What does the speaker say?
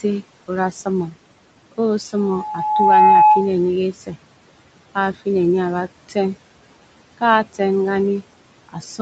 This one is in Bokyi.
o-da sim o, o-osim o. a-twie ganyi a-fyi ne nyi a-ba tcen, ke a-tcen ganyi a-so